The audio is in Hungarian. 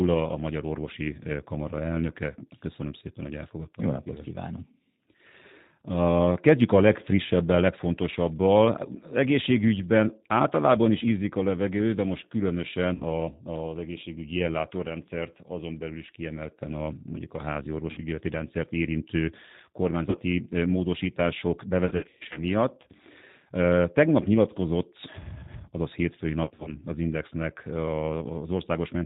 Gyula, a Magyar Orvosi Kamara elnöke. Köszönöm szépen, hogy elfogadta. Jó napot kívánok! Kezdjük a legfrissebbel, legfontosabbal. Egészségügyben általában is ízik a levegő, de most különösen a, az egészségügyi ellátórendszert, azon belül is kiemelten a mondjuk a házi orvos ügyeleti rendszert érintő kormányzati módosítások bevezetése miatt. Tegnap nyilatkozott azaz hétfői napon az Indexnek az Országos